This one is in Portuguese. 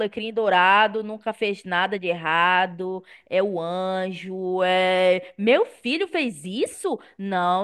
Alecrim dourado, nunca fez nada de errado, é o anjo, é... Meu filho fez isso? Não,